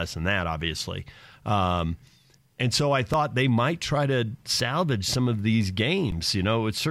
less than that, obviously. Um, and so I thought they might try to salvage some of these games. You know, it would